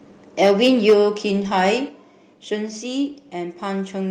Alvin Yeo Khirn Hai Shen Xi and Pan Cheng